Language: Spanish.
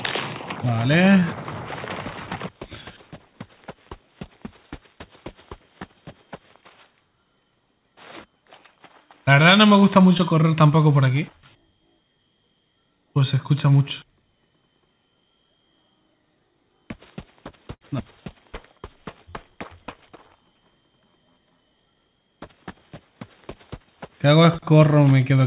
La verdad no me gusta mucho correr tampoco por aquí. Pues se escucha mucho. ¿Qué hago? Es corro, me quedo